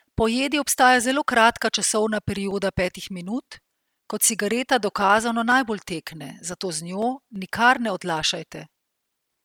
Po jedi obstaja zelo kratka časovna perioda petih minut, ko cigareta dokazano najbolj tekne, zato z njo nikar ne odlašajte.